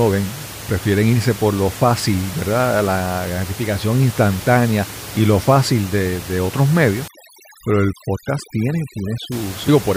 lo ven. Prefieren irse por lo fácil, ¿verdad? La gratificación instantánea y lo fácil de, otros medios. Pero el podcast tiene, tiene su, su Digo, por